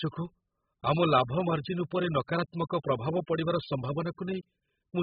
ଯୋଗୁଁ ଆମ ଲାଭ ମାର୍ଜିନ୍ ଉପରେ ନକାରାତ୍ମକ ପ୍ରଭାବ ପଡ଼ିବାର ସମ୍ଭାବନାକୁ ନେଇ ମୁଁ